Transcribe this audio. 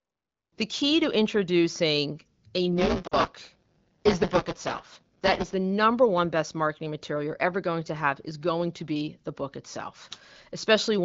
The key to introducing a new book is the book itself. That is the number one best marketing material you're ever going to have is going to be the book itself, especially